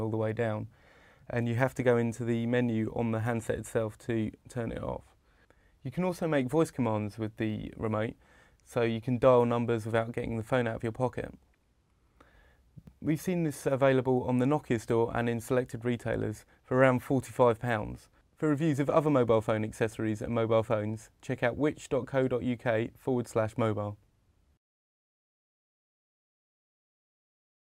all the way down. And you have to go into the menu on the handset itself to turn it off. You can also make voice commands with the remote, so you can dial numbers without getting the phone out of your pocket. We've seen this available on the Nokia store and in selected retailers for around £45. For reviews of other mobile phone accessories and mobile phones, check out which.co.uk forward slash mobile.